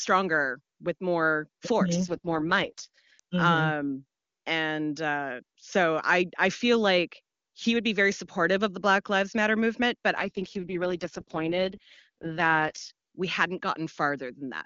stronger with more force mm-hmm. with more might mm-hmm. um, and uh, so i i feel like he would be very supportive of the black lives matter movement but i think he would be really disappointed that we hadn't gotten farther than that